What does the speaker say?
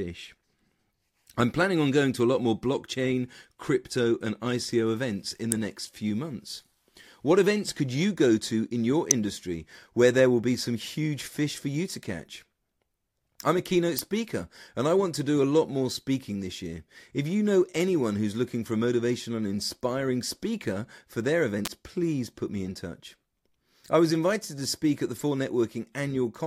fish. I'm planning on going to a lot more blockchain, crypto, and ICO events in the next few months. What events could you go to in your industry where there will be some huge fish for you to catch? I'm a keynote speaker and I want to do a lot more speaking this year. If you know anyone who's looking for a motivational and inspiring speaker for their events, please put me in touch. I was invited to speak at the Four Networking annual